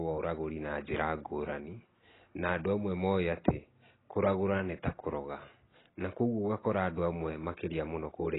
wa ũragũri na njĩra ngũrani, na andũ amwe moĩ atĩ kũragũra nĩ ta kũroga. Na koguo ũgakora andũ amwe makĩhĩtia mũno kũrĩa